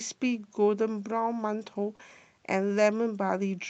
Crispy Golden Brown Mantou and Lemon Barley